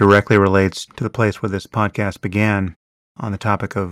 directly relates to the place where this podcast began on the topic of